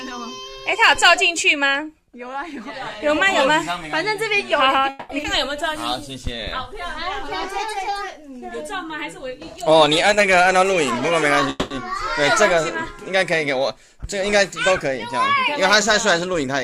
到吗？哎，它有照进去吗？有啊有，有吗有吗？反正这边有，好，你看有没有照进去。好，谢谢。好漂亮，有照吗？还是我哦，你按那个按到录影，不过没关系，对，这个应该可以给我，这个应该都可以这样，因为它现在虽然是录影，它也